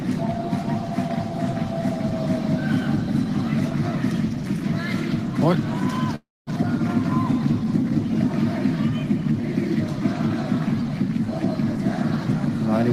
Oj. Riley